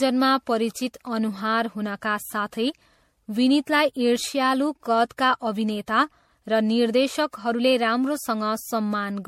परिचित अनुहार हुनका साथै विनीतलाई ईर्ष्यालु कदका अभिनेता र निर्देशकहरूले राम्रोसँग सम्मान